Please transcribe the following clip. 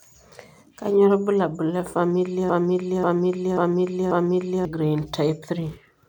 Kanyio ilulabul le Familial migraine type 3?